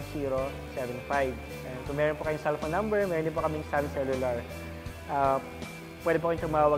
And kung meron po kayong cellphone number, meron din po kaming Sun Cellular. Uh, pwede po kayong tumawag